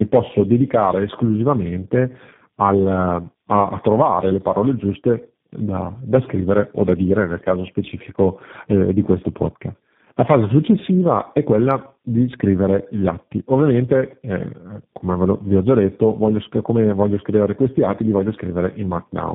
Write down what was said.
posso dedicare esclusivamente al, a, a, trovare le parole giuste da, da, scrivere o da dire nel caso specifico eh, di questo podcast. La fase successiva è quella di scrivere gli atti. Ovviamente, eh, come lo, vi ho già detto, voglio, come voglio scrivere questi atti, li voglio scrivere in Markdown.